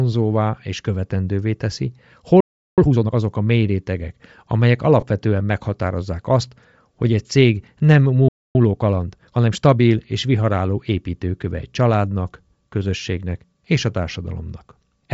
vonzóvá és követendővé teszi, hol húzódnak azok a rétegek, amelyek alapvetően meghatározzák azt, hogy egy cég nem múló kaland, hanem stabil és viharáló építőköve egy családnak, közösségnek és a társadalomnak.